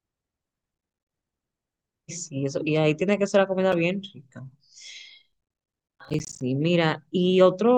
Y Sí, eso. Y ahí tiene que ser la comida bien rica. Ay, sí, mira, y